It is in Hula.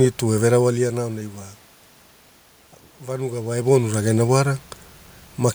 twentitu erawaliana aonai wa, vanuga evonuragena wara.